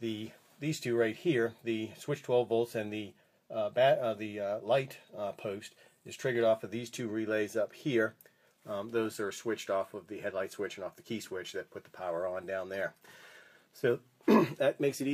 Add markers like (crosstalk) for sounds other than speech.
The These two right here, the switch 12 volts and the, uh, bat, uh, the uh, light uh, post is triggered off of these two relays up here. Um, those are switched off of the headlight switch and off the key switch that put the power on down there. So (clears throat) that makes it